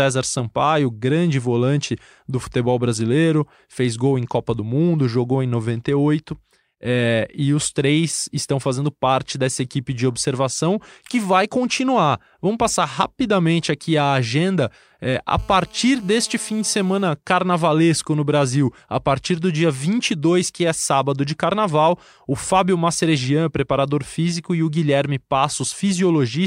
César Sampaio, grande volante do futebol brasileiro, fez gol em Copa do Mundo, jogou em 98. É, e os três estão fazendo parte dessa equipe de observação que vai continuar. Vamos passar rapidamente aqui a agenda. É, a partir deste fim de semana carnavalesco no Brasil, a partir do dia 22, que é sábado de carnaval, o Fábio Maceregian, preparador físico, e o Guilherme Passos, fisiologista,